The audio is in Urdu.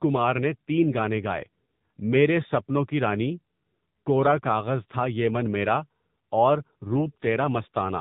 کمار نے تین گانے گائے، ''میرے سپنوں کی رانی''، ''کوڑا کاغذ تھا یہ مَن میرا'' اور ''روپ تیرا مستانہ''۔